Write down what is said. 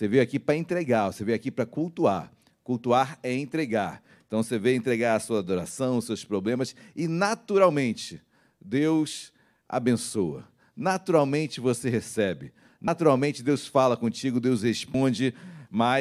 veio aqui para entregar, você veio aqui para cultuar. Cultuar é entregar. Então, você veio entregar a sua adoração, os seus problemas, e naturalmente, Deus abençoa. Naturalmente, você recebe. Naturalmente, Deus fala contigo, Deus responde, mas,